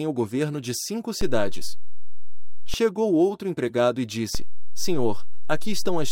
o governo de cinco cidades. Chegou outro empregado e disse: Senhor, aqui estão as